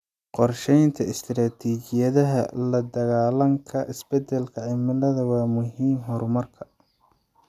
Qorsheynta istiraatiijiyadaha la dagaallanka isbedelka cimilada waa muhiim horumarka.